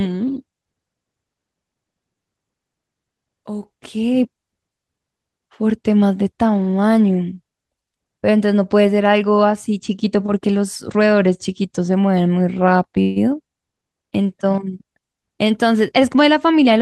Mm, ok, por temas de tamaño. Pero entonces no puede ser algo así chiquito porque los roedores chiquitos se mueven muy rápido. Entonces, entonces, eres como de la familia de